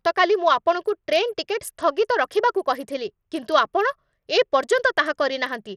ଗତକାଲି ମୁଁ ଆପଣଙ୍କୁ ଟ୍ରେନ୍ ଟିକେଟ୍ ସ୍ଥଗିତ ରଖିବାକୁ କହିଥିଲି, କିନ୍ତୁ ଆପଣ ଏ ପର୍ଯ୍ୟନ୍ତ ତାହା କରିନାହାଁନ୍ତି,